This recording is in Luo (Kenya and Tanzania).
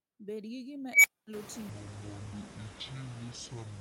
Bed gi gima inyalo ting'o mondo itigo sama